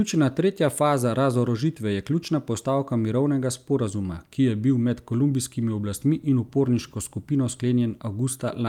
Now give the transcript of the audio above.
Zaključena tretja faza razorožitve je ključna postavka mirovnega sporazuma, ki je bil med kolumbijskimi oblastmi in uporniško skupino sklenjen avgusta